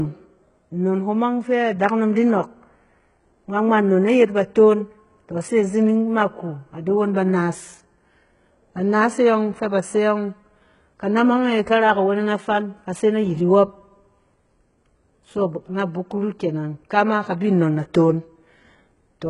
nnon hom ↄng fɛ adakunom di nↄk ngma nnon e yet baton, tↄ se a zining ma ku adi won banaas. Banaas e yↄng fɛ ba se ↄng, kanamang e kara kuweneng na fan, ka se nay it iwↄp so na bukuru kenang ika ma ka bɛ nnon natoon, tↄ,